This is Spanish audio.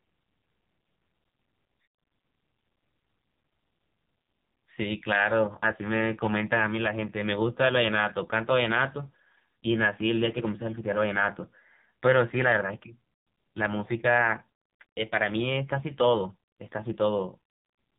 Sí, claro, así me comentan a mí la gente. Me gusta el vallenato, canto vallenato y nací el día que comenzó el Festival Vallenato. Pero sí, la verdad es que la música eh, para mí es casi todo, es casi todo.